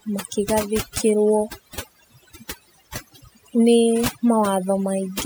makĩgathĩkĩrwo nĩ mawatho maingĩ,